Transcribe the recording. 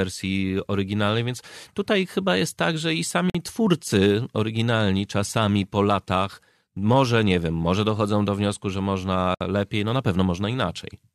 wersji oryginalnej, więc tutaj chyba jest tak, że i sami twórcy oryginalni czasami po latach może, nie wiem, może dochodzą do wniosku, że można lepiej, no na pewno można inaczej.